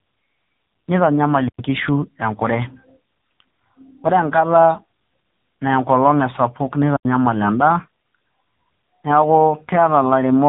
nitanyamal nkishu enkure, ore enkata naa enkolong' esapuk nitanyamal endaa neeku keeta ilairemok